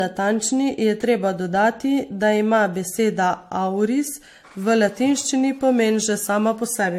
natančni, je treba dodati, da ima beseda auris v latinščini pomen že sama po sebi.